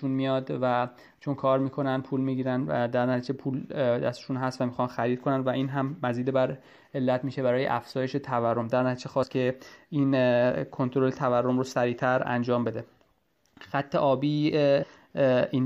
میاد و چون کار میکنن پول میگیرن و در نتیجه پول دستشون هست و میخوان خرید کنن و این هم مزید بر علت میشه برای افزایش تورم در نتیجه خواست که این کنترل تورم رو سریعتر انجام بده خط آبی